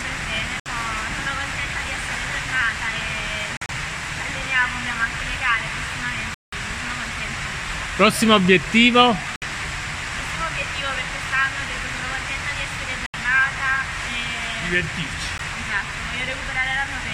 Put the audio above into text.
Prossimo obiettivo? obiettivo per quest'anno ho detto sono contenta di essere tornata e... Eh, divertirci esatto voglio recuperare l'anno